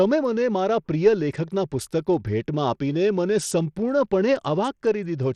તમે મને મારા પ્રિય લેખકના પુસ્તકો ભેટમાં આપીને મને સંપૂર્ણપણે અવાક કરી દીધો